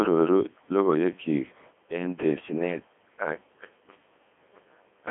kwororu lokoiwek kyik en terchinet ak